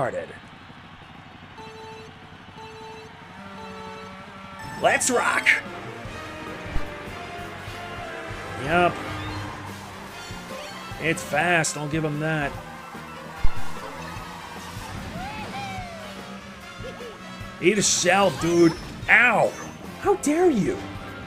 Let's rock! Yep. It's fast, I'll give him that. Eat a shell, dude. Ow! How dare you?